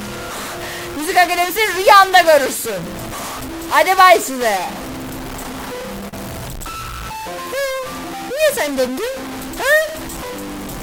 Müzik akademisini rüyanda görürsün. Hadi bay size. Ha, niye sen döndün? Ha?